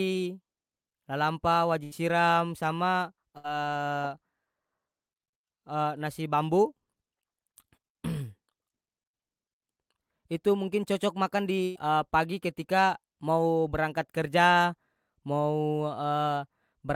hari lalampa waji siram sama nasi bambu itu mungkin cocok makan di pagi ketika mau berangkat kerja mou